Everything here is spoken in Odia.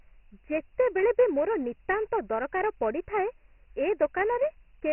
ଯେତେବେଳେ ବି ମୋର ନିତାନ୍ତ ଦରକାର ପଡ଼ିଥାଏ, ଏ ଦୋକାନରେ